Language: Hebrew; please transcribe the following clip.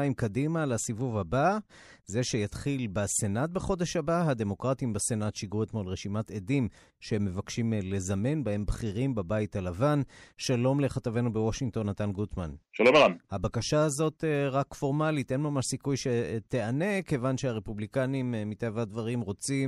קדימה לסיבוב הבא, זה שיתחיל בסנאט בחודש הבא. הדמוקרטים בסנאט שיגרו אתמול רשימת עדים שהם מבקשים אה, לזמן, בהם בכירים בבית הלבן. שלום לכתבנו בוושינגטון, נתן גוטמן. שלום רם. הבקשה הזאת אה, רק פורמלית, אין ממש סיכוי שתיענה, כיוון שהרפובליקנים מטבע הדברים רוצים...